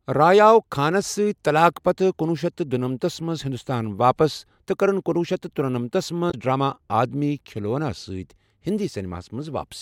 رائے آو خانَس سۭتۍ طلاق پتہٕ کنۄہ شیتھ تہٕ دۄنمتَتھس منٛز ہندوستان واپس تہٕ کٔرٕنۍکنۄہ شیتھ تہٕ ترونمَتھس منٛز ڈرامہ' آدمی کھلونا' سۭتۍ ہندی سنیما ہَس منٛز واپسی۔